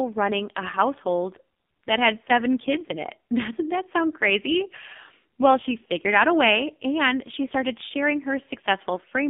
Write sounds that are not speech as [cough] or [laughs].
running a household that had seven kids in it. [laughs] Doesn't that sound crazy? Well, she figured out a way and she started sharing her successful